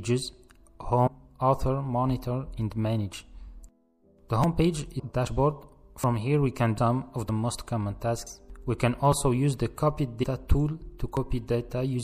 pages, Home, Author, Monitor, and Manage. The home page dashboard. From here we can do some of the most common tasks. We can also use the copy data tool to copy data using